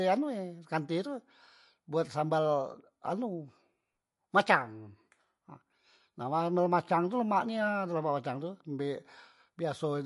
anu e kanti tu buat sambal anu macang, nah sambal macang tu lemak nian sambal macang tu mbek biasonye